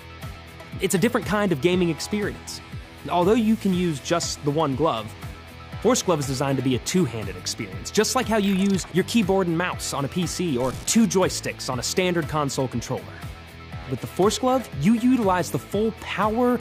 It's a different kind of gaming experience. Although you can use just the one glove, Force Glove is designed to be a two-handed experience, just like how you use your keyboard and mouse on a PC or two joysticks on a standard console controller. With the Force Glove, you utilize the full power